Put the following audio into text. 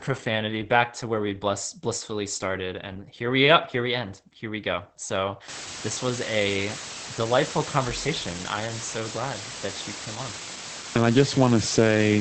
profanity, back to where we bliss, blissfully started, and here we are, here we end, here we go. So, this was a delightful conversation. I am so glad that you came on. And I just want to say